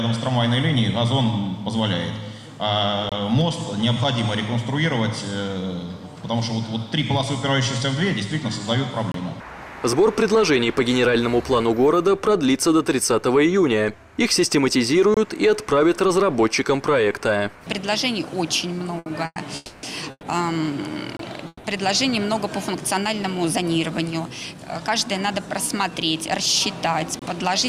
с трамвайной линией газон позволяет. А мост необходимо реконструировать, э, потому что вот, вот три полосы, упирающиеся в две, действительно создают проблему. Сбор предложений по генеральному плану города продлится до 30 июня. Их систематизируют и отправят разработчикам проекта. Предложений очень много. Предложений много по функциональному зонированию. Каждое надо просмотреть, рассчитать, подложить